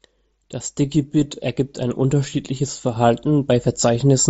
Das "Sticky-Bit" ergibt ein unterschiedliches Verhalten bei Verzeichnissen